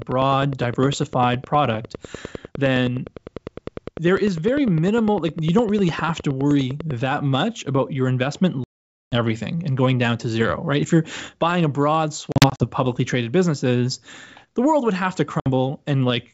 broad diversified product, then there is very minimal like you don't really have to worry that much about your investment everything and going down to zero right if you're buying a broad swath of publicly traded businesses the world would have to crumble and like